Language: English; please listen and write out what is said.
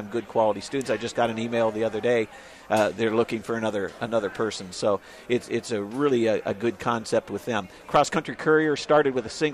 them good quality students. I just got an email the other day. Uh, they're looking for another another person, so it's it's a really a, a good concept with them. Cross Country Courier started with a single